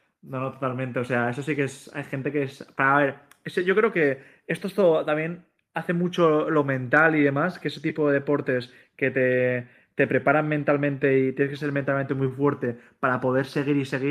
No, no, totalmente. O sea, eso sí que es. Hay gente que es. Para a ver, ese- yo creo que esto es todo también hace mucho lo mental y demás, que ese tipo de deportes que te, te preparan mentalmente y tienes que ser mentalmente muy fuerte para poder seguir y seguir.